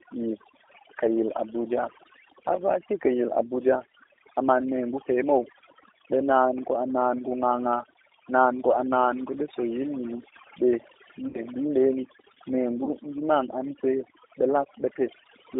ƙɨ yil abuja. A sa a ki abuja a man mee ngu pee muw ɓe naan ku a naan ku ngaa ngaa, naan ku a naan ku ɗi so yil yini, ɓe mbii ndee ni mee ngu nji mang an se ɓe lap ɓe te